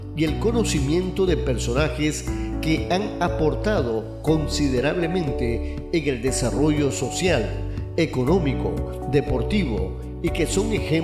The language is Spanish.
y el conocimiento de personajes que han aportado considerablemente en el desarrollo social, económico, deportivo y que son